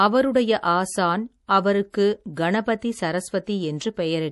அவருடைய ஆசான் அவருக்கு கணபதி சரஸ்வதி என்று